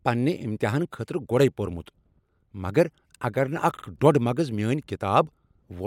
پننہ امتحانہ خٲطرٕ گۄڈے پوٚرمت مگر اگر نہٕ اکھ ڈۄڈ مغٕز میٛٲنۍ کتاب